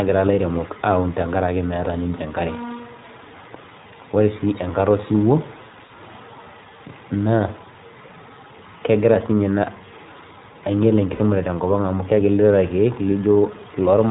nagira akesu tenkari meeta enkare ore sii osiwuo naa kegira sii ninye ina ainyial enkiremore amu kegilita irkiek naa ore